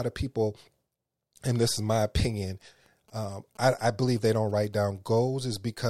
of people, and this is my opinion, um, I, I believe they don't write down goals is because